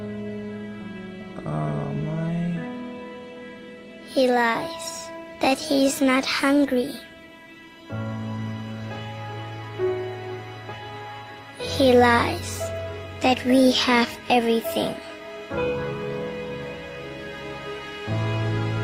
He lies that he is not hungry. He lies that we have everything.